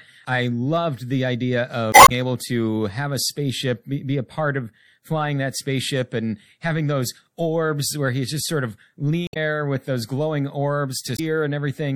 I loved the idea of able to have a spaceship, be, be a part of flying that spaceship and having those orbs where he's just sort of leaning there with those glowing orbs to steer and everything.